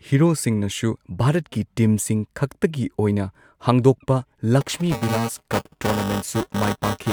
ꯍꯤꯔꯣꯁꯤꯡꯅꯁꯨ ꯚꯥꯔꯠꯀꯤ ꯇꯤꯝꯁꯤꯡ ꯈꯛꯇꯒꯤ ꯑꯣꯏꯅ ꯍꯥꯡꯗꯣꯛꯄ ꯂꯛꯁꯃꯤꯕꯤꯂꯥꯁ ꯀꯞ ꯇꯣꯔꯅꯥꯃꯦꯟꯠꯁꯨ ꯃꯥꯏ ꯄꯥꯛꯈꯤ꯫